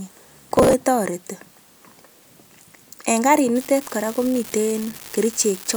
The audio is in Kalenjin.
kotoreti. En karinitet kora komi kerichek